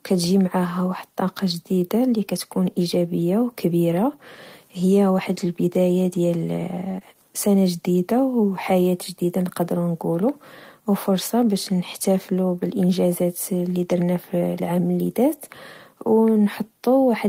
وكتجي معها واحد الطاقة جديدة لكتكون إجابية و كبيرة، هي واحد البداية ديال سنة جديدة وحياة جديدة نقدرو نچولو، و فرصة باش نحتفلو بالإنجازات لدرنا في العام لداز، ونحطو واحد